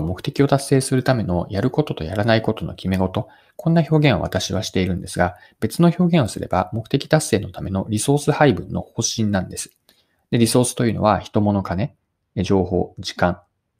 目的を達成するためのやることとやらないことの決め事。こんな表現を私はしているんですが、別の表現をすれば目的達成のためのリソース配分の方針なんです。で、リソースというのは人物金、情報、時間